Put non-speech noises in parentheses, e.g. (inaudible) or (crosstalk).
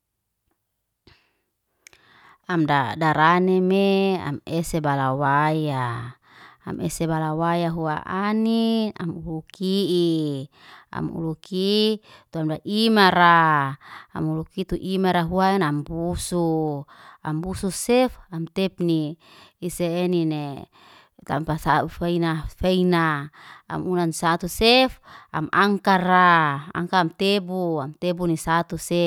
(noise) ham dadaranime am ese balawaya. Am ese balawaya hua anin, am hukii. Am uluki tumra imara, ham hulukita imaraya huan am fusuk (noise) am fususe ham tepni, isa enine tampasa ufuaina (noise) faina, am unan satusef am angkara. Angka am tebu. am tebu ni satusef.